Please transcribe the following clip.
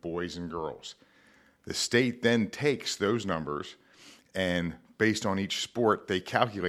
boys and girls. The state then takes those numbers and based on each sport, they calculate